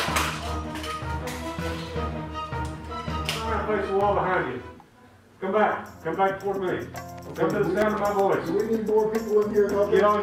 down face the wall behind you. Come back. Come back toward me. Come to the sound of my voice. Do we need more people in here helping? Get on